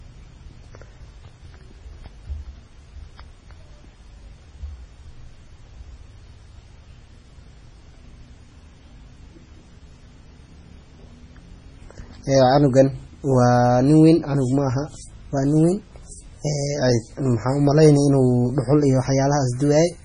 Cunugaan waa nin wayn cunug mahaa waxa umaleyni inu duhul iyo wax yalahas duwaye